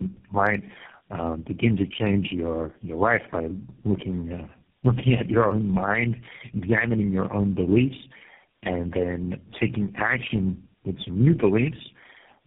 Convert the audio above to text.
light. Um, begin to change your your life by looking uh, looking at your own mind, examining your own beliefs, and then taking action with some new beliefs